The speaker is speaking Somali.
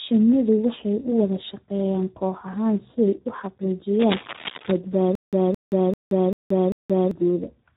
Shinnidu waxay u wada shaqeeyaan koox ahaan si ay u xaqiijiyaan badbaadada gumaysigooda.